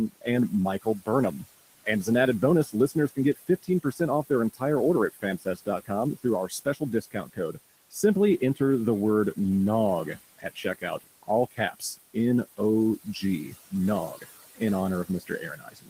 and Michael Burnham. And as an added bonus, listeners can get 15% off their entire order at fansets.com through our special discount code. Simply enter the word NOG at checkout, all caps, N O G, NOG, in honor of Mr. Aron Eisenberg.